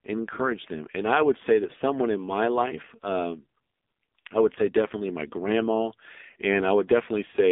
and encouraged them? And I would say that someone in my life, um, I would say definitely my grandma, and I would definitely say